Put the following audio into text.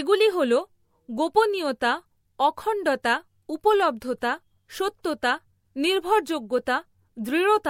সেগুলি হল গোপনীয়তা ,অখণ্ডতা ,উপলব্ধতা, সত্যতা ,নির্ভরযোগ্যতা, দৃঢ়তা